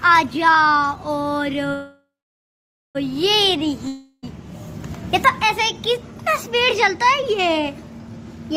आ जा और ये रही ये तो ऐसे कितना स्पीड चलता है ये